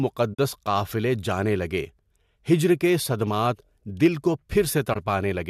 مقدس قافلے جانے لگے، ہجر کے صدمات دل کو پھر سے تڑپانے لگے۔